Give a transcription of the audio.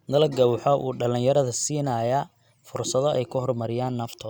Dalaggu waxa uu dhalinyarada siinayaa fursado ay ku horumariyaan naftooda.